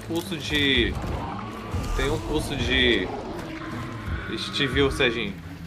curso de... Tem um curso de... Te viu, Serginho?